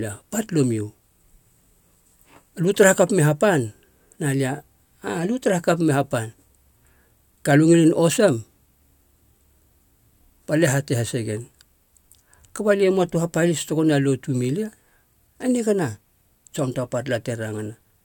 batholomiu, alo tara hakapema i hapan? Na lia, ah alia u tara hakapema i hapan, ka lo e ngilin osam? Balia e hatei hase gen kaba alia u moa tu hapalis tego na lotu me lia, e nigana, john taufa tala te rangana,